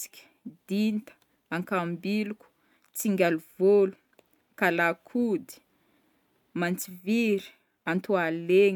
dinta, ankambiliko, tsingialivôlo, kalakody, mantsiviry, antoalegnigny,